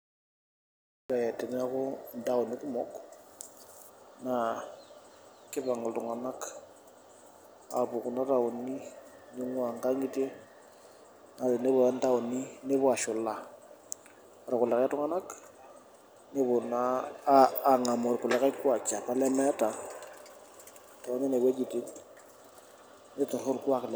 ore teneaku intaoni kumok naa keipang' iltung'anak apuo kuna taoni ning'waa inkang'itie naa tenepuo naa intaoni nepuo ashula oorkulikae tung'anak nepuo naa ang'amu irkulikae kuaaki apa lemeeta too nene wejitin nituraa orkuak